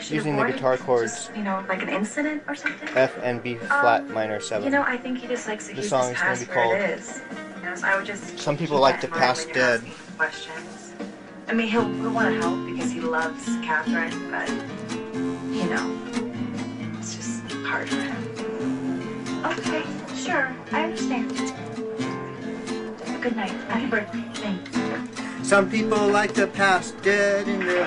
should using avoid? the guitar chords, just, you know, like an incident or something? F and B um, flat um, minor seven. You know, I think he just likes to the song is going to be called. You know, so I would just Some people like to pass dead. Questions. I mean, he'll, he'll want to help because he loves Katherine, but you know, it's just hard for him. Okay, sure, I understand. Good night. Happy birthday. Thanks. Some people like to pass dead in their